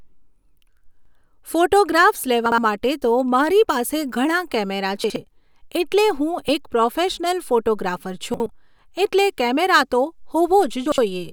photographs લેવા માટે તો મારી પાસે ઘણા કેમેરા છે, એટલે હું એક પ્રોફેશનલ ફોટોગ્રાફર છું એટલે કૅમેરા તો હોવો જ જોઈએ